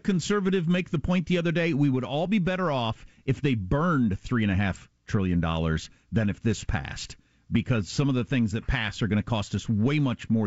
conservative make the point the other day: we would all be better off if they burned three and a half trillion dollars than if this passed, because some of the things that pass are going to cost us way much more